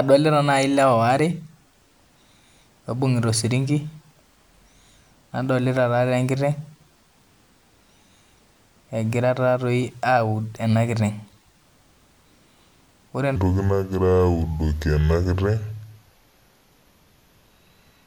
adolita naaji ilewa waare, oibung'ita osirinki, nadolita taadoi enkiteng' egirai taa doi aud ena kiteng', ore entoki naagirai audoki ena kiteng'